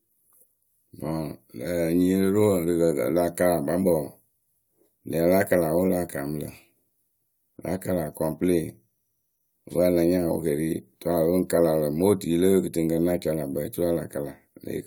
Bon be nyiyǝ o ru ǝrɨkǝ a la kaala wɨkpakpǝ wǝǝ ŋle a la kala wǝ́ wɨ láa kaamɨ lǝ̈ láa kala kɔmpɨlee we a la nya o wɨ ke ri pɨ kala lǝ̈ modii le yǝ we kɨtɨŋkǝ ŋ náa ca lǝ̈ kpɛŋ oturu a la kala ŋlë